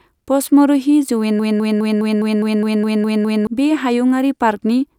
पचमरहि जौयेनाव बे हायुङारि पार्कनि